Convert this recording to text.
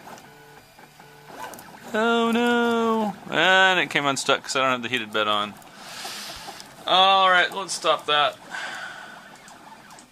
Oh no! And it came unstuck because I don't have the heated bed on. Alright, let's stop that.